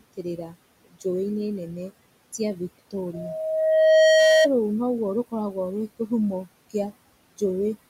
rũgaitĩrĩra njũĩ-inĩ nene cia Victoria. Na rũĩ rũu noruo rũkoragwo rwĩ kĩhumo kĩa njũe